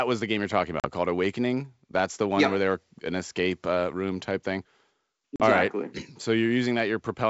was the game you're talking about, called Awakening. That's the one yep. where they are an escape uh, room type thing. Exactly. All right. So you're using that. You're propelling